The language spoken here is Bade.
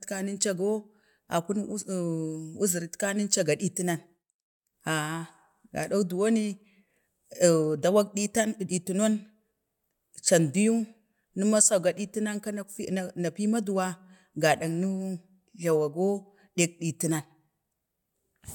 ka nin cago akunik lamerit ka nan eega diten, aa hh, ga do du wani dawak ɗitan ɗitinon, candayu, naəm masu ɗitinan ka na pi maduwa gaɗa nu gla wago dik ɗitinan